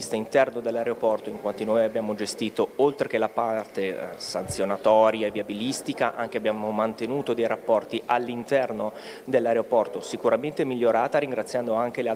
vista interno dell'aeroporto, in quanto noi abbiamo gestito, oltre che la parte eh, sanzionatoria e viabilistica, anche abbiamo mantenuto dei rapporti all'interno dell'aeroporto, sicuramente migliorata ringraziando anche le